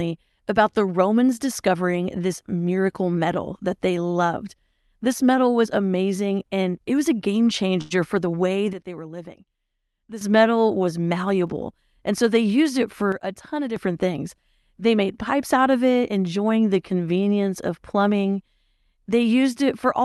about the Romans discovering this miracle metal that they loved. This metal was amazing and it was a game changer for the way that they were living. This metal was malleable, and so they used it for a ton of different things. They made pipes out of it, enjoying the convenience of plumbing. They used it for